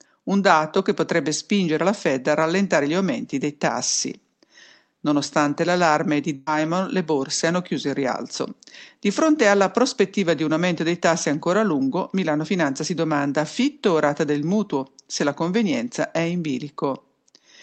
un dato che potrebbe spingere la Fed a rallentare gli aumenti dei tassi. Nonostante l'allarme di Diamond, le borse hanno chiuso il rialzo. Di fronte alla prospettiva di un aumento dei tassi ancora a lungo, Milano Finanza si domanda affitto o rata del mutuo, se la convenienza è in bilico.